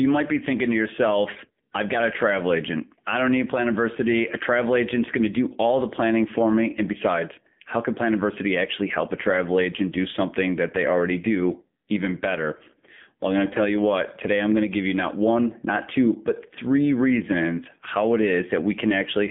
you might be thinking to yourself, I've got a travel agent. I don't need Planiversity. A travel agent's going to do all the planning for me. And besides, how can Planiversity actually help a travel agent do something that they already do even better? Well, I'm going to tell you what, today I'm going to give you not one, not two, but three reasons how it is that we can actually